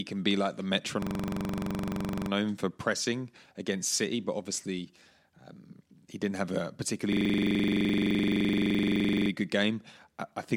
can be like the metronome for pressing against City, but obviously. Um, he didn't have a particularly good game. I think